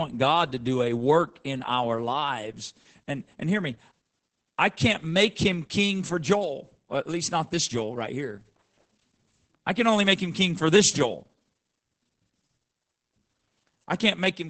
want God to do a work in our lives. And, and hear me, I can't make him king for Joel, or at least not this Joel right here. I can only make him king for this Joel. I can't make him